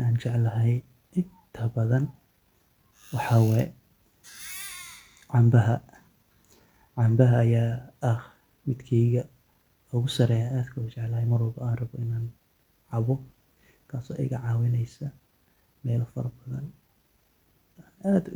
aa jeclahay intabathan waxaye cambaha Aya ah midkeyga aa aad u jeclahay Ina caboh taaso iga cabineysoh aad u